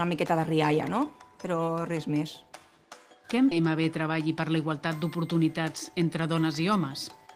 una miqueta de rialla, no? però res més. Què en TMB treballi per la igualtat d'oportunitats entre dones i homes?